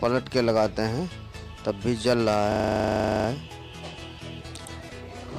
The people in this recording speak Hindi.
पलट के लगाते हैं तब भी जल रहा है